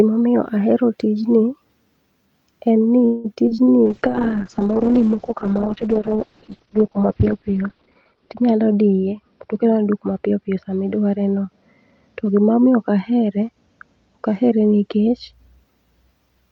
Gimomiyo ahero tijni, en ni tijni ka samoro ni moko kamoro tidwaro duoko mapiyopiyo, tinyalo diye, tokelo ni duoko mapiyopiyo sama idware no. To gima omiyo ok ahere, okahere nikech,